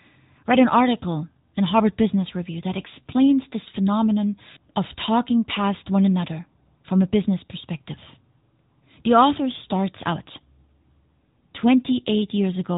read an article in Harvard Business Review that explains this phenomenon of talking past one another from a business perspective. The author starts out 28 years ago,